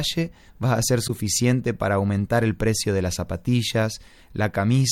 detalle va a ser suficiente para aumentar el precio de las zapatillas, la camisa